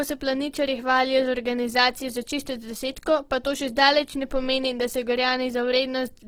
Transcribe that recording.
se planičarji hvalijo z organizacijo za čisto desetko, pa to še zdaleč ne pomeni, da se Gorjani za vrednost,